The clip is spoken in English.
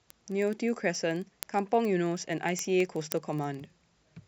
Neo Tiew Crescent Kampong Eunos and I C A Coastal Command